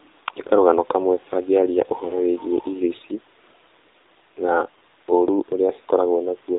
nĩ karũgano kamwe kangĩaria ũhoro wĩgiĩ irio ici, na oru ũrĩa cikoragwo naguo.